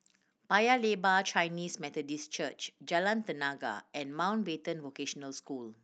Paya Lebar Chinese Methodist Church Jalan Tenaga and Mountbatten Vocational School